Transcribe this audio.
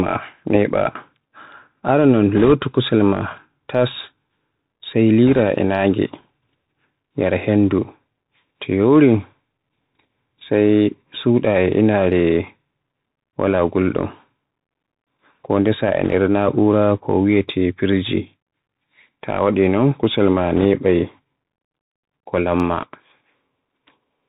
ma neeɓa, aranon lotu kusel tas, set lira e nange yara hendu ta yori sai suɗa e inaare wala guldum, ko ndesa e nder na'ura ko wiyeete Firji. Ta waɗi non kusel ma neɓaay ko lamma.